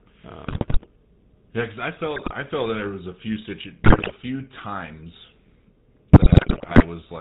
Um, yeah, because I felt, I felt that there was a few situ, there was a few times that I was